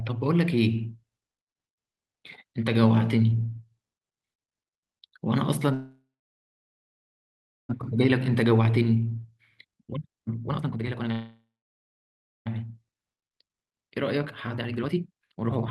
طب بقول لك إيه أنت جوعتني وأنا أصلا كنت جاي لك أنت جوعتني وأنا وأنا أصلا كنت جاي لك وأنا جعان إيه رأيك هعدي عليك دلوقتي والربع